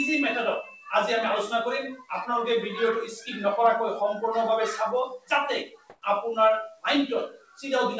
easy মেথডত আজি আমি আলোচনা কৰিম আপোনালোকে ভিডিঅ'টো স্কিপ নকৰাকৈ সম্পূৰ্ণভাৱে চাব যাতে আপোনাৰ মাইণ্ডত চিৰদিনৰ